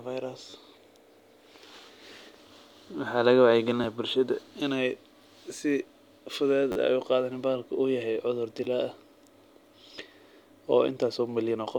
virus. Waxaa laga wacyi gelinayaa bulshada inaay si fudeed ah u qaadin balha uu yahay cudur dilaa ah oo intaas oo maliyaan oo